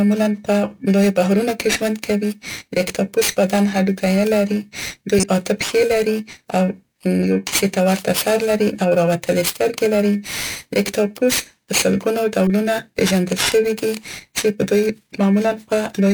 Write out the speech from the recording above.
معمولاً په لویو بحرونو کې ژوند کوي. د اکتاپوس بدن هډوکي نه لري، دوی اته پښې لري، او یو کیسې ته ورته سر لري او راوتلې سترګې لري. د اکتاپوس په سلګونو ډولونه پيژندل شوي دي چې دوی معمولاً په لویو